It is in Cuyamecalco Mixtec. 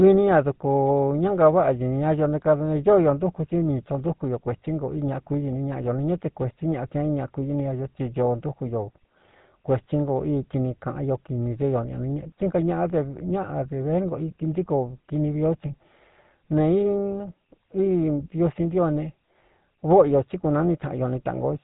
kuiní ña dukū ñá nga váꞌa ñini ña ño ne kada ne ñóo io ntúku tsí mii tho ndúku o kuētsí ngo i ñaꞌ kuíñiní ñaꞌa ño ne ñá te kuētsí ñaꞌa chi ña i ñaa kuiɨniña ño tsi ño ntúku ño kuētsí ngo i kini kāꞌan io kinī dé o nꞌatsí nga ñaꞌa de ñáꞌa de vérngo i intíko kini viꞌi ó tsin nee īn i ntiosi ntío ne vóꞌo iō tsí kūnaní taꞌan ño nii taꞌango